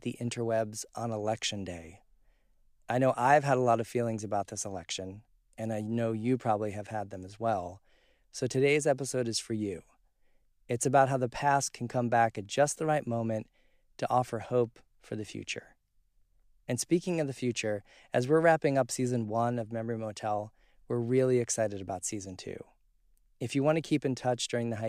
the interwebs on election day. I know I've had a lot of feelings about this election, and I know you probably have had them as well. So today's episode is for you. It's about how the past can come back at just the right moment to offer hope for the future. And speaking of the future, as we're wrapping up season one of Memory Motel, we're really excited about season two. If you want to keep in touch during the